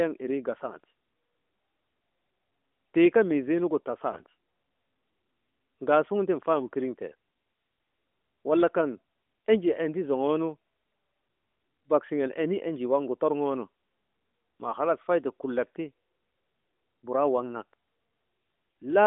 ayaŋ irii gasandi, tii kaa mii ziinugu tasandi ŋaasuŋun tiŋ faham kiriŋ teenu, wala kaŋ enjii endi zoŋoonu bak siŋen eni enjii waŋgu torŋoonu maahalas faydek kulak ti buraa waŋ nak,